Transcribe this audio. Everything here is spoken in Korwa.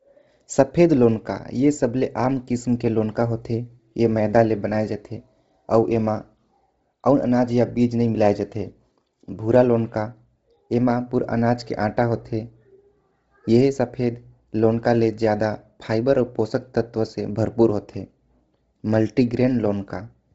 सफेद लोनका ए सबसे आम किस्म के लोनका होते। ए मैदा ले बनाए जाते आऊ एमा आऊ अनाज आऊ। बीज नई मिलाए जाते भूरा लोनका एमा पुर अनाज के आटा होते। ए सफेद लोनका से ज्यादा फाइबर और पोषक तत्वों से भरपूर होते। मल्टीग्रेन लोनका